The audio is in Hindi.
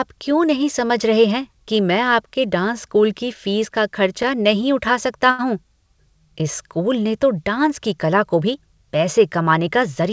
क्यों नहीं समझ रहे हैं कि मैं आपके डांस स्कूल की फीस का खर्चा नहीं उठा सकता हूँ। इस स्कूल ने तो डांस की कला को भी पैसे कमाने का ज़रिया